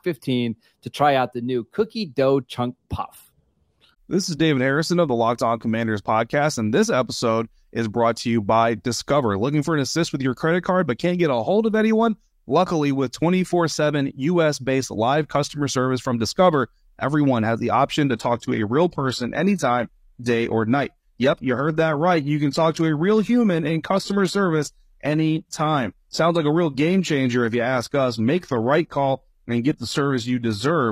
LOCK15 to try out the new cookie dough chunk puff. This is David Harrison of the Locked On Commanders podcast, and this episode is brought to you by Discover. Looking for an assist with your credit card but can't get a hold of anyone? Luckily, with 24 7 US based live customer service from Discover, Everyone has the option to talk to a real person anytime, day or night. Yep, you heard that right. You can talk to a real human in customer service anytime. Sounds like a real game changer if you ask us. Make the right call and get the service you deserve